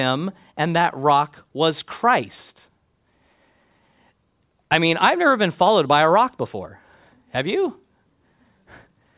them, and that rock was Christ. I mean, I've never been followed by a rock before. Have you?